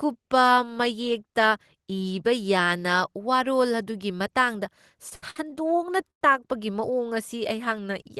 ꯑꯀꯨꯞꯄ ꯃꯌꯦꯛꯇ ꯏꯕ ꯌꯥꯅ ꯋꯥꯔꯣꯜ ꯑꯗꯨꯒꯤ ꯃꯇꯥꯡꯗ ꯁꯟꯗꯣꯛꯅ ꯇꯥꯛꯄꯒꯤ ꯃꯋꯣꯡ ꯑꯁꯤ ꯑꯩꯍꯥꯛꯅ